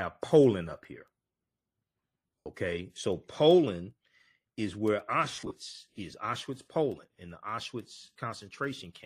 have Poland up here. Okay. So Poland is where Auschwitz is Auschwitz, Poland, in the Auschwitz concentration